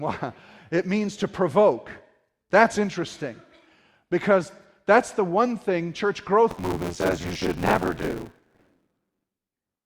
It means to provoke. That's interesting because that's the one thing church growth movement says you should never do